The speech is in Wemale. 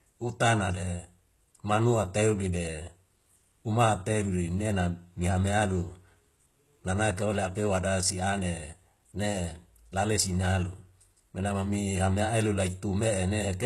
utana de manua teu di de uma temri nena mihame alu lanake ole apewa adasi ane ne lalesi nalu nana wami hame elu lai tume ene heke